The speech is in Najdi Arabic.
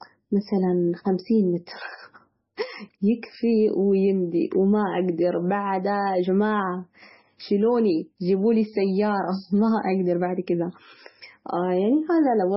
مثلاً خمسين متر يكفي ويمضي وما أقدر بعده، يا جماعة، شيلوني، جيبوا لي السيارة ما أقدر بعد كذا، يعني هذا لو